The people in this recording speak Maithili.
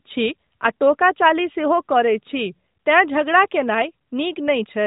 छी आ टोकाचाली सेहो करैत छी तेँ झगड़ा कयनाय नीक नहि छै।